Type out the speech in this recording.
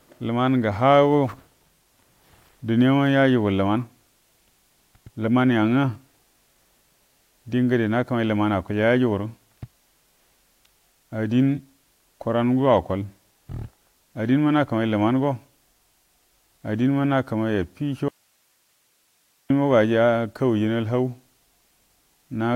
ləman gə ha’go, duniyama yajugu ləman, ləman yagwə, diengəde na kə mau ləman akuəlja yajuguruə, adin, kuran guəro akuəl, adin ma nakəmay leman, adinma nakəmay atico, adinma go aji kawujin gəal hau, na